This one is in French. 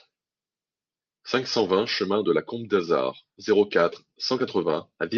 cinq cent vingt chemin de la Combe d'Azard, zéro quatre, cent quatre-vingts à